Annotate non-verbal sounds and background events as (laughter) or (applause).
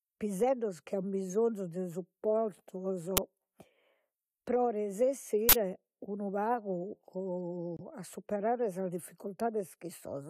piseddos chi an bisonzu de supportos pro resessire unu pagu (hesitation) a superare sas difficultades chi issos